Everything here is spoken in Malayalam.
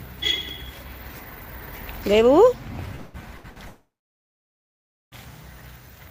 ദേവു